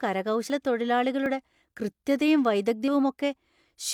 കരകൗശലത്തൊഴിലാളികളുടെ കൃത്യതയും വൈദഗ്ധ്യവും ഒക്കെ